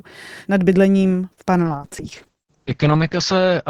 nad bydlením v panelácích. Ekonomika se